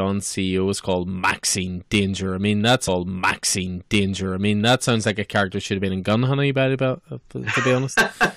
Beyond CEO is called Maxine Danger. I mean, that sounds like a character should have been in Gun Honey, by about uh, to be honest.